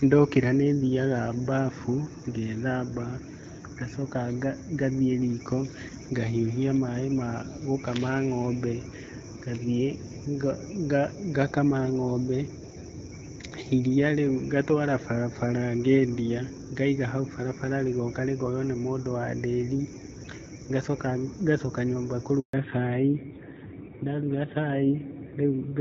Ndokĩra nĩ thiaga bafu ngethamba, ngacoka nga ngathiĩ riko ngahiũhia maaĩ ma gũkama ng'ombe, ngathiĩ ngakama ng'ombe, iria rĩu ngatwara barabara ngendia, ngaiga hau barabara rĩgoka rĩkonywo nĩ mũndũ wa ndĩri, ngacoka ngacoka nyũmba ngaruga cai, ndaruga cai rĩu